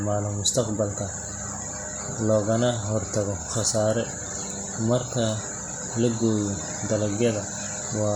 waa